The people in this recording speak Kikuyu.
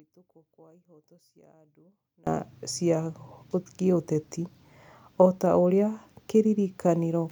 kũhĩtũkwo kwa ihooto cia andũ na cia gĩũteti, o ta ũrĩa kĩrĩĩkanĩro